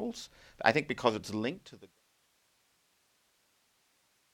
girls, I think because it's linked to the girl, she tends to do much better.